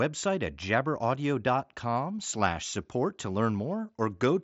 website at jabberaudio.com slash support to learn more or go